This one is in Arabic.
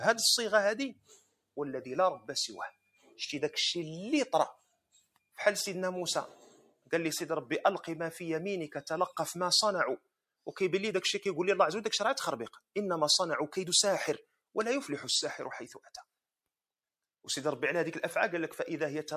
بهذه الصيغة هذه والذي لا رب سواه شتي داك الشيء اللي طرا فحال سيدنا موسى قال لي سيد ربي القي ما في يمينك تلقف ما صنعوا وكيبين لي داك الشيء كيقول لي الله عز وجل داك الشيء تخربيق انما صنعوا كيد ساحر ولا يفلح الساحر حيث اتى وسيدي ربي على هذيك الافعى قال لك فاذا هي